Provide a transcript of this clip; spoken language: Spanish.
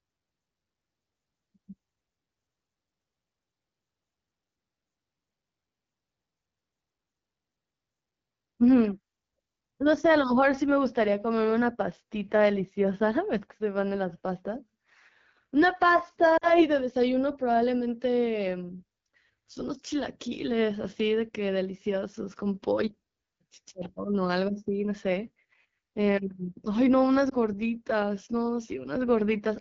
Ujú. No sé, a lo mejor sí me gustaría comerme una pastita deliciosa. Es que soy fan de las pastas. Una pasta y de desayuno probablemente mm, pues, unos chilaquiles así de que deliciosos con pollo, chicharrón o algo así, no sé. Eh, ay, no, unas gorditas, no, sí, unas gorditas.